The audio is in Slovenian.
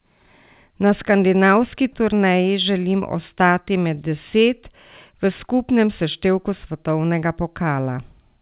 Na skandinavski turneji želim ostati med deset v skupnem seštevku svetovnega pokala.